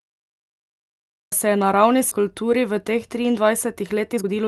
se je na ravni kulturi v teh triindvajsetih letih zgodilo